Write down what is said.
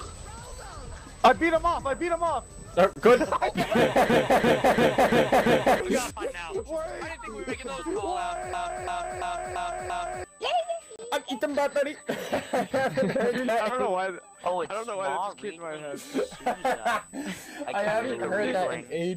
I beat him off, I beat him off! No, good. oh We got fun now. I didn't think we were making those call out. I'm eating Blackberry. I don't know why. Oh, it's I don't know why that just came in my head. Uh, I, I haven't heard that in ages.